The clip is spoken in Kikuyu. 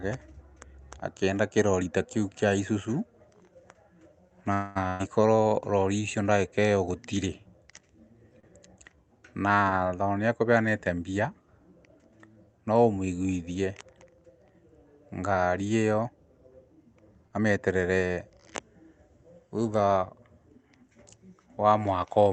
akĩenda kĩrori ta kĩu kia isuzu na ikorwo rori icio ndagĩka ĩyo gũtirĩ. Na tondũ nĩ akũheanĩte mbia no ũmũigũithie ngari ĩyo amĩeterere thutha wa mwaka